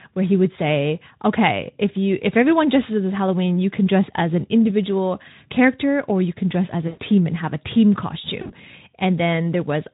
where he would say, okay, if you, if everyone dresses as Halloween, you can dress as an individual character or you can dress as a team and have a team costume. And then there was